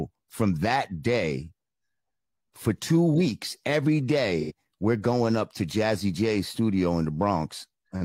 from that day for two weeks, every day, we're going up to Jazzy Jay's studio in the Bronx on